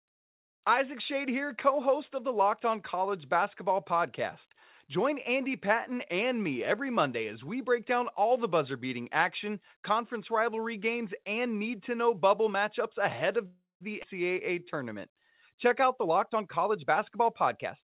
Isaac Shade here, co host of the Locked On College Basketball Podcast. Join Andy Patton and me every Monday as we break down all the buzzer beating action, conference rivalry games, and need to know bubble matchups ahead of the NCAA tournament. Check out the Locked On College Basketball Podcast